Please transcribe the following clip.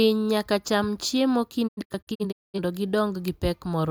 Winy nyaka cham chiemo kinde ka kinde mondo gidong gi pek moromo.